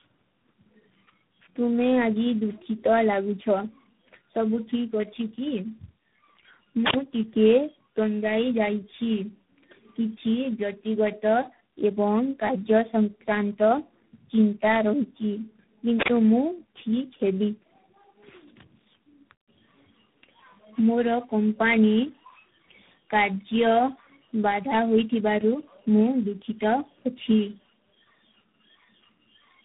ତୁମେଂ ଆଜୀ ଦୁଖୀତା ଲାଗୂଁଛୋ, ସବୂ ଠୀକ ଅଚ୍ଛୀ କୀ। ମୂ ତିତେ ତୋଂଜାଈ ଜାଈଚ୍ଛୀ, କିଛୀ ବ୍ଯୋତିଗତ ଏବଂ କାଜ୍ଯ ସଂକ୍ରାଂତ ଚିଂତା ରହିଚୀ, କିଂଟୋ ମୂ ଠୀକ ହେଭୀ। ମୂରୋ କଂପାନୀ କାଜ୍ଯ ବାଦା ହୋଈଥୀ ବାରୂ ମୂ ଦୁଖୀତା ଅଚ୍ଛୀ।